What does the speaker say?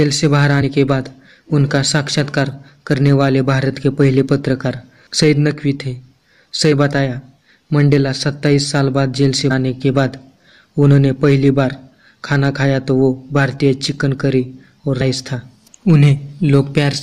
jail से बाहर आने के बाद उनका साक्षात्कार करने वाले भारत के पहले पत्रकार सईद नकवी थे सईद बताया मंडेला 27 साल बाद जेल से आने के बाद उन्होंने पहली बार खाना खाया तो वो भारतीय चिकन करी और राइस था उन्हें लोग प्यार